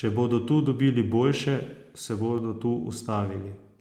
Če bodo tu dobili boljše, se bodo tu ustavili.